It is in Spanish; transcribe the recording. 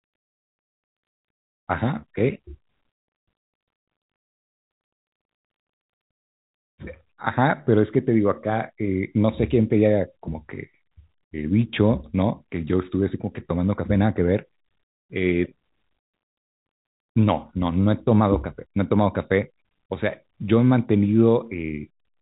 ajá, ok. Ajá, pero es que te digo acá, eh, no sé quién te haya como que eh, dicho, ¿no? Que yo estuve así como que tomando café, nada que ver. Eh, no, no, no he tomado café, no he tomado café. O sea, yo he mantenido, eh,